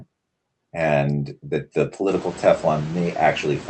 and that the political Teflon may actually